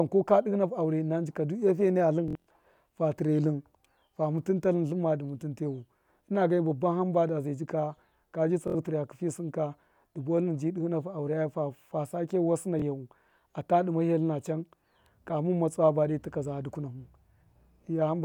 ko ka dṫmna hu aure ṫna nji ka de e fiye naya tṫn ka fa tṫre tlṫn fa mutuntu tlṫn tlṫmma dṫ mutunta hu ṫna ga babban himbana zai jika kaji tsahu tṫrekṫ fi sṫnka dṫ buwa tlṫn dṫ ji dṫ hṫnafu aure yai fa sake wasṫna hiya hu ata dṫmehiya tlṫna chan kaun natsawe bade tṫka za dukuna hu iya hṫmba